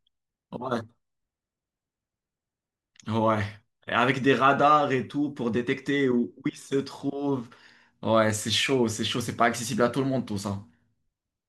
Ouais, ouais. Et Avec des radars et tout pour détecter où, où ils se trouvent. Ouais, c'est chaud, c'est chaud, c'est pas accessible à tout le monde, tout ça.